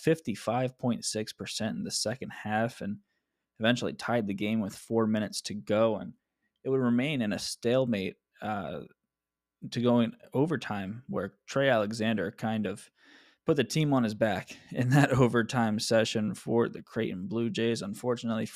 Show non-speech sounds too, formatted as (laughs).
55.6% in the second half and eventually tied the game with four minutes to go. And it would remain in a stalemate uh, to going overtime, where Trey Alexander kind of put the team on his back (laughs) in that overtime session for the Creighton Blue Jays. Unfortunately for